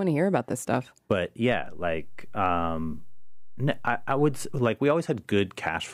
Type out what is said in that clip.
to hear about this stuff but yeah like um I, I would like we always had good cash